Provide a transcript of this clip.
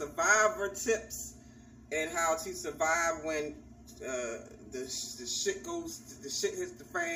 survivor tips and how to survive when uh, the, the shit goes, the shit hits the fan,